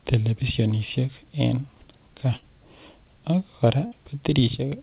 televishonishek en kaa ak kora betirishek